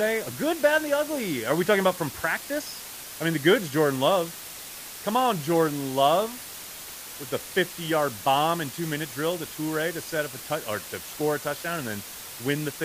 today? A good, bad, and the ugly. Are we talking about from practice? I mean, the good's Jordan Love. Come on, Jordan Love, with the 50 yard bomb and two minute drill to Toure to set up a touch or to score a touchdown and then win the thing